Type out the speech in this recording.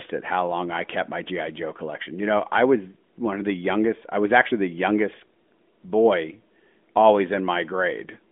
at how long I kept my GI Joe collection. You know, I was one of the youngest. I was actually the youngest boy, always in my grade,